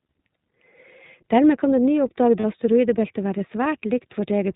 Dermed kan det nyoppdagede asteroidebelte være svært likt vårt eget